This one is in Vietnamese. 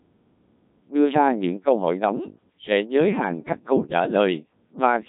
đưa ra những câu hỏi đóng sẽ giới hạn các câu trả lời và